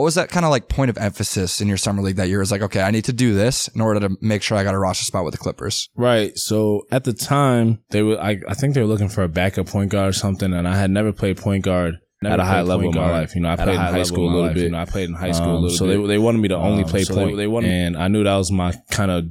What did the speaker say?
was that kind of like point of emphasis in your summer league that year? It was like, okay, I need to do this in order to make sure I got a roster spot with the Clippers. Right. So at the time, they were, I, I think they were looking for a backup point guard or something. And I had never played point guard at a high level in my life. You know, I played in high school a little bit. Um, so they, they wanted me to only play point and I knew that was my kind of